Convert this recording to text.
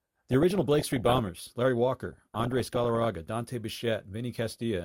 The original Blake Street Bombers, Larry Walker, Andrés Galarraga, Dante Bichette, Vinny Castilla,